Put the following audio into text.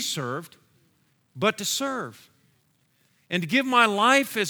served, but to serve and to give my life as